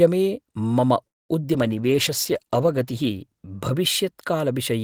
मम उद्यमनिवेशस्य अवगतिः भविष्यत्कालविषये